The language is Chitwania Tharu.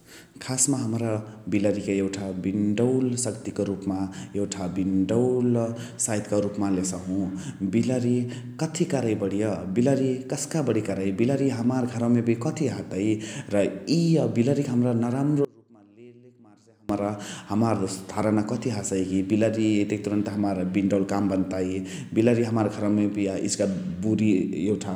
खास्मा हमरा बिलरी के बिन दौल सक्तिक रुप्मा यौटा बिन दौल सायत क रुप्मा लेसहु । बिलरी कथी करइ बरिय बिलरी कस्क बरिय करइ । बिलरी हमरा यबिय कथी हतइ र इय बिलरी हमरा नराम्रो हमरा हमार धाणना कथी हसइ बिलरी यइतेकी तुरुन्ते हमार बिन दौल काम बन्तइ । बिलरी हमरा घरौमा यबिय इचिका यौठा